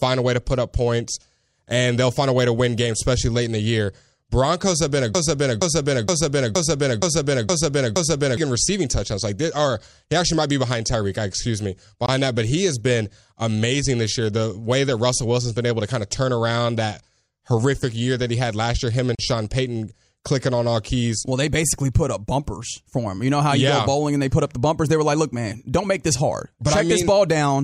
find a way to put up points and they'll find a way to win games, especially late in the year. Broncos have been a in receiving touchdowns. Like this, or he actually might be behind Tyreek. Excuse me, behind that, but he has been amazing this year. The way that Russell Wilson's been able to kind of turn around that horrific year that he had last year, him and Sean Payton clicking on all keys. Well, they basically put up bumpers for him. You know how you yeah. go bowling and they put up the bumpers. They were like, "Look, man, don't make this hard. But Check I mean, this ball down